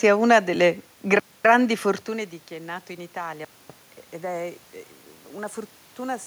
sia una delle grandi fortune di chi è nato in Italia ed è eh, una fortuna